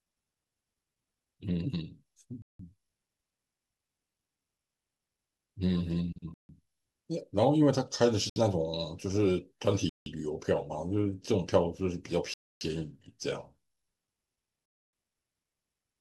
嗯嗯嗯嗯嗯。也然后因为他开的是那种就是团体旅游票嘛，就是这种票就是比较便宜这样。